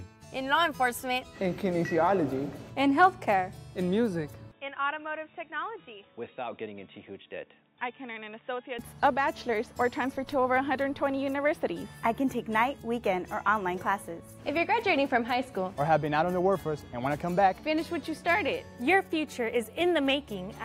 in law enforcement, in kinesiology, in healthcare, in music, in automotive technology, without getting into huge debt. I can earn an associate's, a bachelor's, or transfer to over 120 universities. I can take night, weekend, or online classes. If you're graduating from high school, or have been out on the workforce and want to come back, finish what you started. Your future is in the making